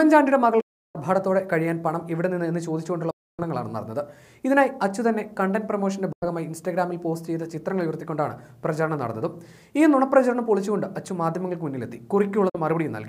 ഉമ്മൻചാണ്ടിയുടെ മകൾക്ക് ആർഭാടത്തോടെ കഴിയാൻ പണം ഇവിടെ നിന്ന് എന്ന് ചോദിച്ചുകൊണ്ടുള്ള പ്രചരണങ്ങളാണ് നടന്നത് ഇതിനായി അച്ചു തന്നെ കണ്ടന്റ് പ്രൊമോഷന്റെ ഭാഗമായി ഇൻസ്റ്റാഗ്രാമിൽ പോസ്റ്റ് ചെയ്ത ചിത്രങ്ങൾ ഉയർത്തിക്കൊണ്ടാണ് പ്രചരണം നടന്നതും ഈ നുണപ്രചരണം പൊളിച്ചുകൊണ്ട് അച്ചു മാധ്യമങ്ങൾക്ക് മുന്നിലെത്തി കുറിക്കുള്ളെന്ന് മറുപടിയും നൽകി